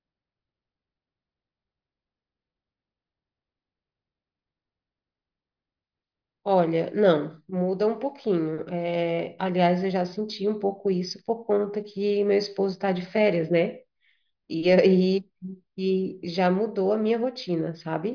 Olha, não, muda um pouquinho. É, aliás, eu já senti um pouco isso por conta que meu esposo está de férias, né? E aí e já mudou a minha rotina, sabe?